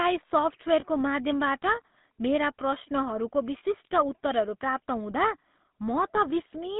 AI सफ्टवेयरको माध्यमबाट मेरा प्रश्नहरूको विशिष्ट उत्तरहरू प्राप्त हुँदा म त विस्मित